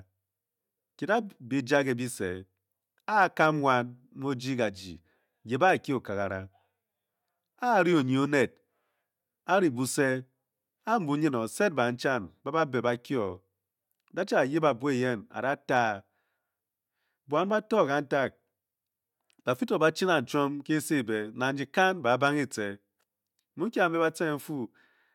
ki da be ja ke be se. a-a-kam wan mu o-jigaji yipna-a-kige okagara a-a-ri onyin oned. a-ri buse a-mbu bu nyin o saad ban vhan, ba ba beh ba kye o datce yip abuo eyen a-da ta. buan ba fo kanteg ba fii to ba chi nang choum ke ese be nang dyikan be barche e-tce. mu kia kambe batce n-fu,